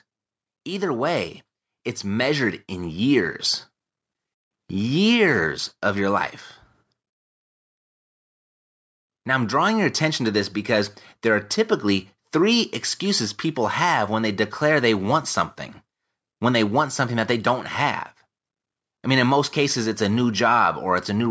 Either way, it's measured in years. Years of your life. Now, I'm drawing your attention to this because there are typically three excuses people have when they declare they want something, when they want something that they don't have. I mean, in most cases, it's a new job or it's a new